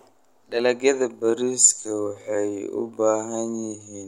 Dalagyada bariiska waxay u baahan yihiin